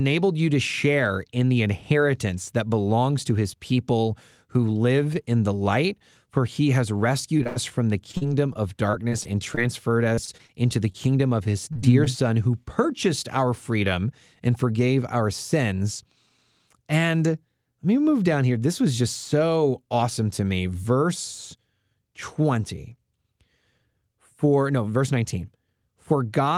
enabled you to share in the inheritance that belongs to his people who live in the light, for he has rescued us from the kingdom of darkness and transferred us into the kingdom of his dear mm-hmm. son, who purchased our freedom and forgave our sins. And let me move down here. This was just so awesome to me. Verse 20. For no, verse 19. For God